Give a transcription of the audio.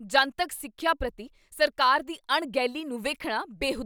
ਜਨਤਕ ਸਿੱਖਿਆ ਪ੍ਰਤੀ ਸਰਕਾਰ ਦੀ ਅਣਗਹਿਲੀ ਨੂੰ ਵੇਖਣਾ ਬੇਹੂਦਾ